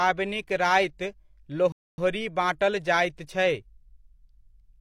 पाबनिक राति लोहड़ी बाँटल जाइत छै।